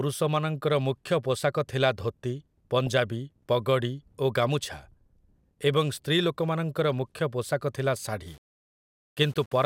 ପୁରୁଷମାନଙ୍କର ମୁଖ୍ୟ ପୋଷାକ ଥିଲା ଧୋତି, ପଞ୍ଜାବୀ, ପଗଡ଼ି ଓ ଗାମୁଛା ଏଵଂ ସ୍ତ୍ରୀ ଲୋକମାନଙ୍କର ମୁଖ୍ୟ ପୋଷାକ ଥିଲା ଶାଢ଼ୀ, କିନ୍ତୁ